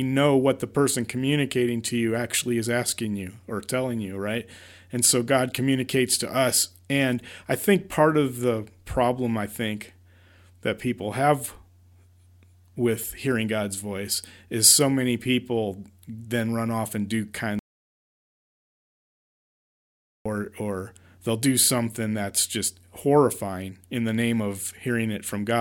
know what the person communicating to you actually is asking you or telling you, right? And so God communicates to us. And I think part of the problem, I think, that people have with hearing God's voice is so many people then run off and do kinds or or they'll do something that's just horrifying in the name of hearing it from